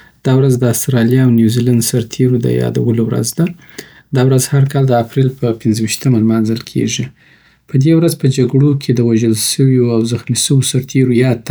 دا ورځ د آسترالیا او نیوزیلینډ سرتېرو د یادولو ورځ ده. دا ورځ هر کال د اپرېل په پنځه ويشتمه نیټه لمانځل کېږي. په دې ورځ په جګړو کې د وژل شویو او زخمي شویو سرتېرو یاد